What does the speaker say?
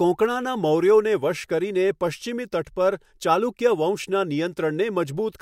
કોંકણાના મૌર્યોને વશ કરીને પશ્ચિમી તટ પર ચાલુક્ય વંશના નિયંત્રણને મજબૂત